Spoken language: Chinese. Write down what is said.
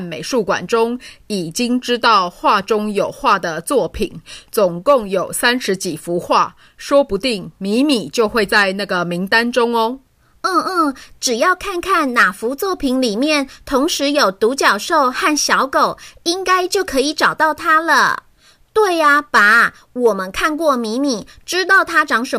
美术馆中已经知道画中有画的作品，总共有三十几幅画，说不定米米就会在那个名单中哦。嗯嗯，只要看看哪幅作品里面同时有独角兽和小狗，应该就可以找到它了。对呀，爸，我们看过米米，知道他长什